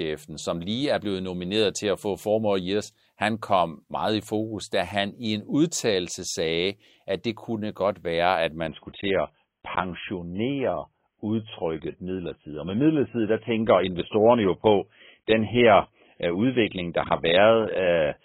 som lige er blevet nomineret til at få formål years, han kom meget i fokus, da han i en udtalelse sagde, at det kunne godt være, at man skulle til at pensionere udtrykket midlertid. Og med midlertid, der tænker investorerne jo på den her øh, udvikling, der har været, øh,